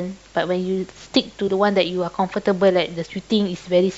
but when you stick to the one that you are comfortable at the shooting is very